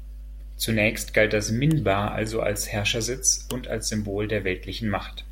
Zunächst galt das "Minbar" also als Herrschersitz und als Symbol der weltlichen Macht.